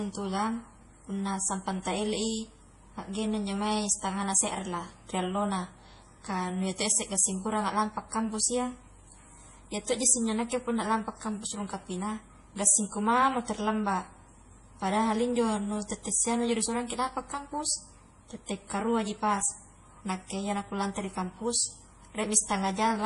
punna sampang ta ele i agenna injo mae stangana serre lah, ri allona kah nu iya to isse gassing kuranga lampa kampus iya, iyato ji isse njo nakke punna lampa kampus rung kapina gassingku mamo terlambat, padahal injo nu tette sianuji disuroangki lampa kampus tte karuaji pas, nakke injo na ku lante ri kampus riemi stanga jam